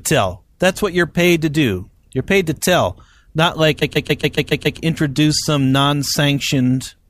tell. That's what you're paid to do. You're paid to tell, not like introduce some non sanctioned